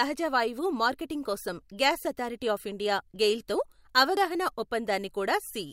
సహజవాయువు marketing కోసం gas authority of India GAIL తో అవగాహనా ఒప్పందాన్ని కూడా సి.